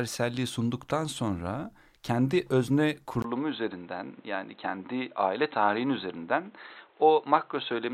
tarihselliği sunduktan sonra kendi özne kurulumu üzerinden yani kendi aile tarihin üzerinden o makro söylemin